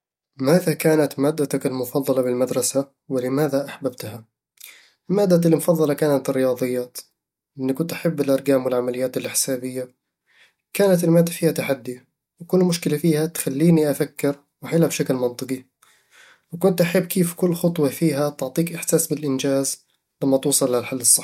ماذا كانت مادتك المفضلة بالمدرسة، ولماذا أحببتها؟ مادتي المفضلة كانت الرياضيات، لأنني كنت أحب الأرقام والعمليات الحسابية كانت المادة فيها تحدي، وكل مشكلة فيها تخليني أفكر وأحلها بشكل منطقي وكنت أحب كيف كل خطوة فيها تعطيك إحساس بالإنجاز لما توصل للحل